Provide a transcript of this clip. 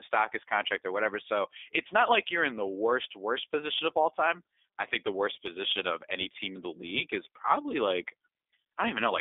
Moustakas contract or whatever. So it's not like you're in the worst, worst position of all time. I think the worst position of any team in the league is probably like I don't even know, like